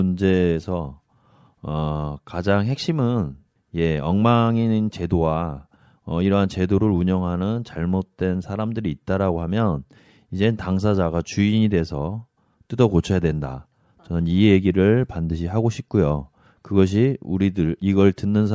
문제에서 어, 가장 핵심은 예, 엉망인 제도와 어, 이러한 제도를 운영하는 잘못된 사람들이 있다라고 하면 이젠 당사자가 주인이 돼서 뜯어 고쳐야 된다. 저는 이 얘기를 반드시 하고 싶고요. 그것이 우리들 이걸 듣는